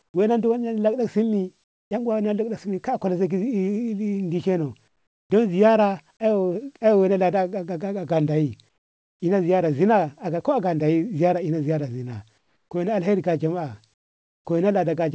wei nandi wannan lakasimi yan uwana duka sini kono dishen go no ziyara aw a ngalda ey inno ziyara zina ko a ngalda ey ziyara inno zina ko na alheri ga jama'a konan na ga